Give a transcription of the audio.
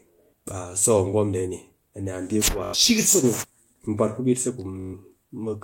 ɓe a so a gwom dee ni a ni a mbi nku shikit a so ni, mu pwat ku bit se ɓe mu put mu